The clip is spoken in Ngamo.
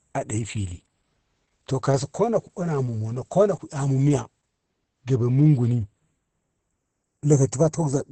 a ɗe fili to ko kaiso ko na kuɓuna mumuno kona kuɗa mu miyya gabai mu guni loka tu fatu zabɓe